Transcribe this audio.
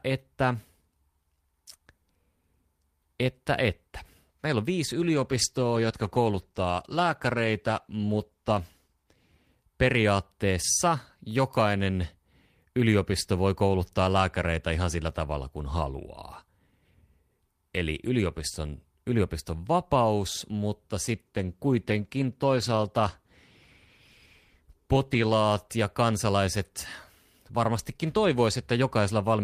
että, että, että meillä on viisi yliopistoa, jotka kouluttaa lääkäreitä, mutta periaatteessa jokainen yliopisto voi kouluttaa lääkäreitä ihan sillä tavalla kuin haluaa. Eli yliopiston, yliopiston vapaus, mutta sitten kuitenkin toisaalta potilaat ja kansalaiset varmastikin toivoisi, että jokaisella